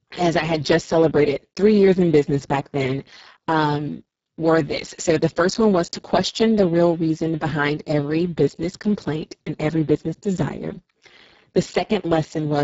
as I had just celebrated three years in business back then, um, were this. So the first one was to question the real reason behind every business complaint and every business desire. The second lesson was